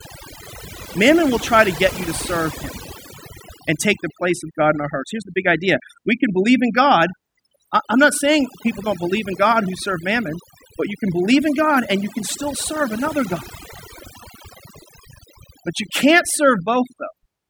Mammon will try to get you to serve him and take the place of God in our hearts. Here's the big idea we can believe in God. I'm not saying people don't believe in God who serve mammon, but you can believe in God and you can still serve another God. But you can't serve both, though.